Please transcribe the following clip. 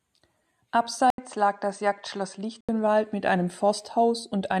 Abseits lag das Jagdschloss Lichtenwald mit einem Forsthaus und